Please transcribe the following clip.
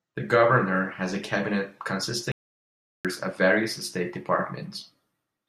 The governor has a cabinet consisting leaders of various state departments.